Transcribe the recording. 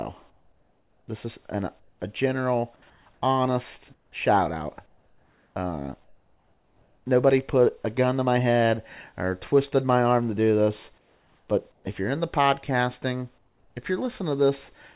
This is an, a general, honest shout out. Uh, nobody put a gun to my head or twisted my arm to do this. But if you're in the podcasting, if you're listening to this,